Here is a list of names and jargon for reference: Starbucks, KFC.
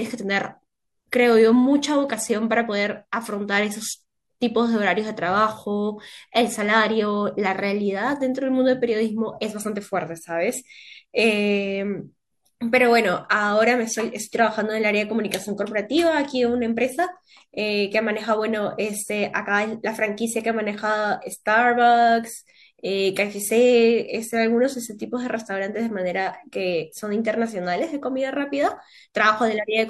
tienes que tener, creo yo, mucha vocación para poder afrontar esos tipos de horarios de trabajo, el salario, la realidad dentro del mundo del periodismo es bastante fuerte, ¿sabes? Em, pero bueno, ahora me estoy, estoy trabajando en el área de comunicación corporativa aquí en una empresa eh, que maneja, bueno, este, acá la franquicia que maneja Starbucks, eh, KFC, este, algunos de ese tipos de restaurantes de manera que son internacionales de comida rápida. Trabajo en el área de